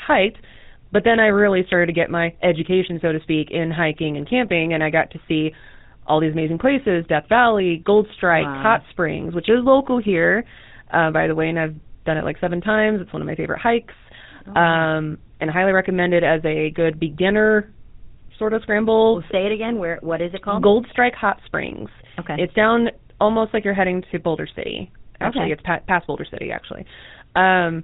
hiked. But then I really started to get my education, so to speak, in hiking and camping, and I got to see all these amazing places Death Valley, Gold Strike, wow. Hot Springs, which is local here, uh, by the way, and I've done it like seven times. It's one of my favorite hikes, oh, um, and highly recommended as a good beginner sort of scramble. Well, oh, say it again. Where? What is it called? Gold Strike Hot Springs. Okay. It's down almost like you're heading to Boulder City. Actually, okay. it's pa- past Boulder City. Actually, um,